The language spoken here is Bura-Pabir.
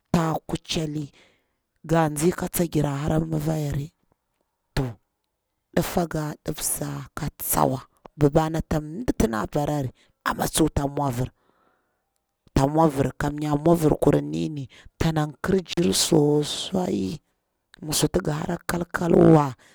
ta kuchali ga nzi ka tsa gira hara ma fayari, ɗufa ga ani nza ka tsa wa, ba bana ta mda natu nda barari amma tsu ta mwavir, ta mwavir, kam yar mwavir kurin ni na tana ƙarjir so sai ma suta ngaɗi hara kalkalwa